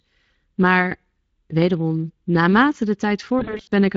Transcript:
Maar wederom, naarmate de tijd vordert, ben ik